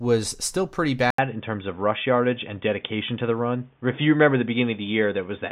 was still pretty bad in terms of rush yardage and dedication to the run. If you remember the beginning of the year, there was